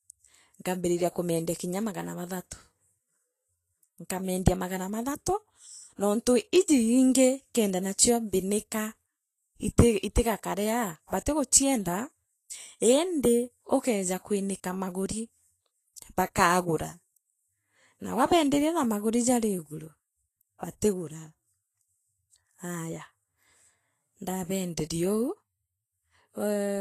nkambiriria kumiendia kinya magara mathatu. nkamiendia magana mathatu. nontu ii iiji ingii kenda nachip mbini ka iti itigakareaa batiguchiendaa, indi ukeeja kwinika maguri, baakaguraa na wabenderia na maguri jari iguru batigura aaya ndabenderiou eee